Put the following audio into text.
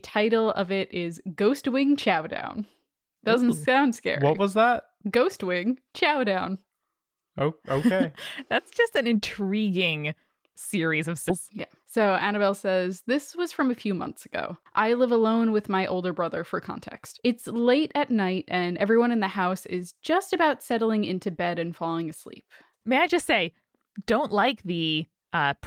title of it is Ghost Wing Chowdown. Doesn't sound scary. What was that? Ghost Wing Chowdown. Oh, okay. That's just an intriguing series of syllables. Yeah. So Annabelle says, This was from a few months ago. I live alone with my older brother for context. It's late at night, and everyone in the house is just about settling into bed and falling asleep. May I just say, don't like the uh,